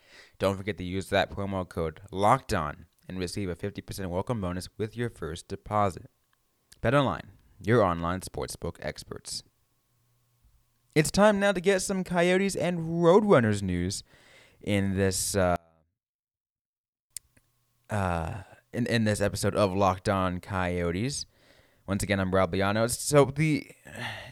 Don't forget to use that promo code LOCKED ON and receive a 50% welcome bonus with your first deposit. Bet online, your online sportsbook experts. It's time now to get some Coyotes and Roadrunners news in this uh, uh, in, in this episode of Locked On Coyotes. Once again, I'm Rob Liano. So the